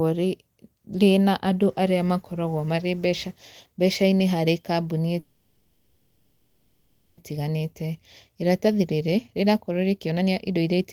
rĩna andũ arĩa makoragwo marĩ mbeca mbeca-inĩ harĩ kambuni ĩtiganĩte. Iratathi rĩrĩ, rĩrakorwo rĩkĩonania indo irĩa